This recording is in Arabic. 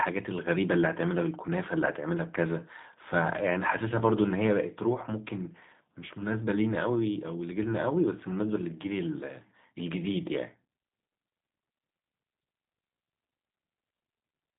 الحاجات الغريبة اللي هتعملها بالكنافة اللي هتعملها بكذا فيعني حاسسها برضو ان هي بقت روح ممكن مش مناسبة لينا قوي او لجيلنا قوي بس مناسبة للجيل ال- الجديد يعني